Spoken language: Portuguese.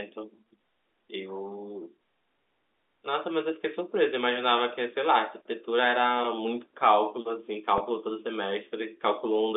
Eu. Nossa, mas eu fiquei surpreso. Eu imaginava que, sei lá, arquitetura era muito cálculo, assim, cálculo todo semestre, cálculo um,